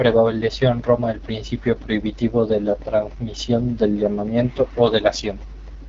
Prevaleció en Roma el principio prohibitivo de la transmisión del llamamiento o delación.